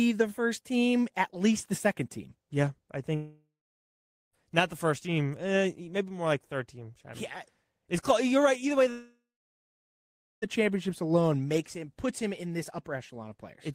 the first team, at least the second team. Yeah, I think not the first team, uh, maybe more like third team. China. Yeah, it's close. You're right. Either way, the the championships alone makes him puts him in this upper echelon of players. It